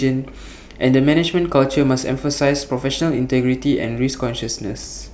and the management culture must emphasise professional integrity and risk consciousness